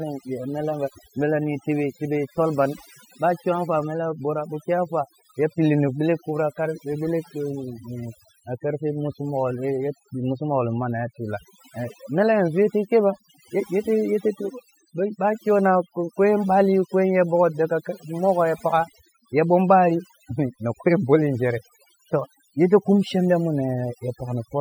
mele mala, mele ni tebe, tebe tol ban, bo a kyoh a nfwa mela, borah bo a kyan nfwa ya pillenbene ni knbra kar karfe mussumogho, eh uh mussumogho lum ma yara tuh laah. mele yanzu yote kyeh ba ɓa a kyoh ah eh ko yen ɓali mogho ya pagha ya ɓom bari na ko yon bole nȝhere, toh yete kum shangbe muna ya paglini poroh